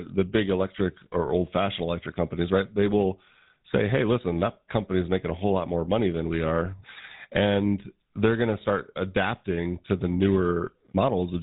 the big electric or old fashioned electric companies, right, they will say, hey, listen, that company is making a whole lot more money than we are. And they're going to start adapting to the newer models of